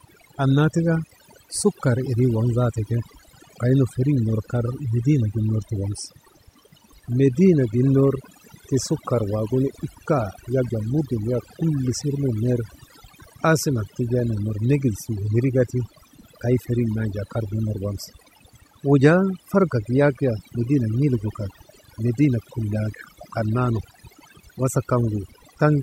Anna tika sukar irii waŋ zaata ke kaynu feriŋ ner kar mediinegin ti warki, mediinek gin ner ti sukar ikka yak jaa mudun yak kulisir nun ner aasimak tijee nun ner negil su wenerika, kay feriŋ nan jaa kar gun ner wamsi, wujaa fargak yak mediinek n̰ilik guk an mediinek kulla guk an naanu, wasa kaŋgu taŋ